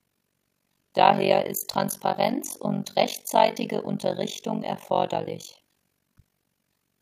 Daher ist Transparenz und rechtzeitige Unterrichtung erforderlich.